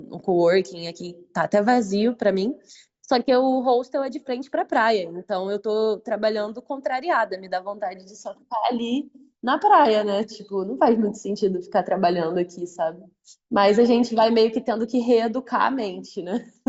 um coworking aqui, tá até vazio para mim. Só que o hostel é de frente pra praia, então eu tô trabalhando contrariada, me dá vontade de só ficar ali na praia, né? Tipo, não faz muito sentido ficar trabalhando aqui, sabe? Mas a gente vai meio que tendo que reeducar a mente, né?